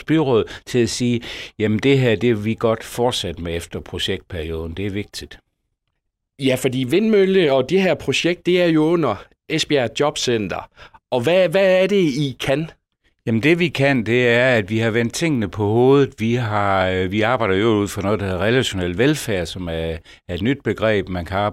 byråd, til at sige, jamen det her, det vil vi godt fortsætte med efter projektperioden. Det er vigtigt. Ja, fordi Vindmølle og det her projekt, det er jo under Esbjerg Jobcenter. Og hvad, hvad er det, I kan Jamen det vi kan, det er, at vi har vendt tingene på hovedet. Vi, har, øh, vi arbejder jo ud for noget, der hedder relationel velfærd, som er, er et nyt begreb. Man kan